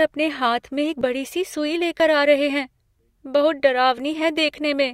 अपने हाथ में एक बड़ी सी सुई लेकर आ रहे हैं। बहुत डरावनी है देखने में।